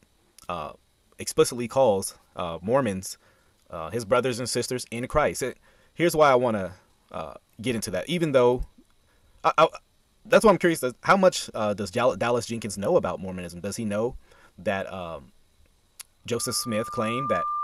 uh, explicitly calls uh, Mormons uh, his brothers and sisters in Christ. here's why I want to uh, get into that. Even though I, I, that's why I'm curious: how much uh, does Dallas Jenkins know about Mormonism? Does he know that um, Joseph Smith claimed that